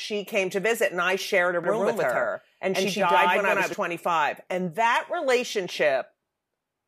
she came to visit and I shared a room with her and she died when I was 25. And that relationship